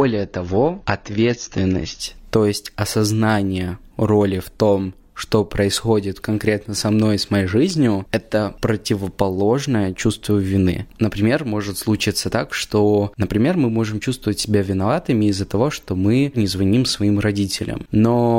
того, ответственность, то есть осознание роли в том, что происходит конкретно со мной и с моей жизнью, это противоположное чувство вины. Например, может случиться так, что, например, мы можем чувствовать себя виноватыми из-за того, что мы не звоним своим родителям. Но